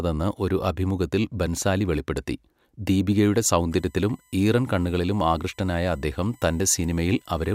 കണ്ടതെന്ന് ഒരു അഭിമുഖത്തിൽ ബൻസാലി വെളിപ്പെടുത്തി, ദീപികയുടെ സൗന്ദര്യത്തിലും ഈറൻ കണ്ണുകളിലും ആകൃഷ്ടനായ അദ്ദേഹം തന്റെ സിനിമയിൽ അവരെ